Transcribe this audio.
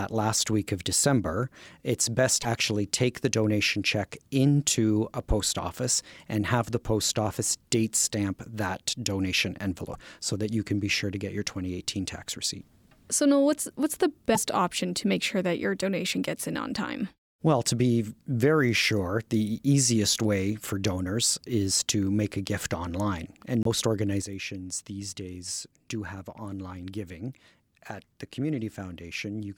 last week of December, it's best actually take the donation check into a post office and have the post office date stamp that donation envelope so that you can be sure to get your 2018 tax receipt. So, Noel, what's, what's the best option to make sure that your donation gets in on time? Well, to be very sure, the easiest way for donors is to make a gift online. And most organizations these days do have online giving. At the Community Foundation, you